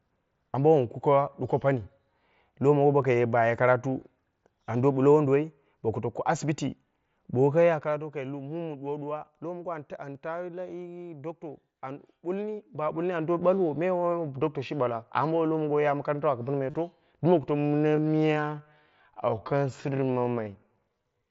ambo wu kuka ɗuko pani, lowo mongo boko ye ba ye karatu, an do ɓulwo wonduwoi bo ka doka asibiti, bo woi kai ya karatuu kai mum ɗuwa ɗuwa, an ta an tayi doctor an ɓulli, ba ɓulli an do ɓawo me wom doctor shi ɓala amma bo woi lowomongo ya makaranta u aka ɓinmaito, ɗim bo tamu mɨna miya awu kang sirri mamai,